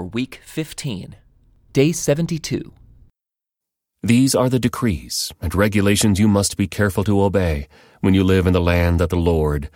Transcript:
week 15, day 72. These are the decrees and regulations you must be careful to obey when you live in the land that the Lord,